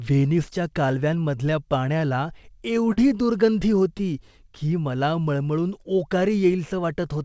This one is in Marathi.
व्हेनिसच्या कालव्यांमधल्या पाण्याला एवढी दुर्गंधी होती की मला मळमळून ओकारी येईलसं वाटत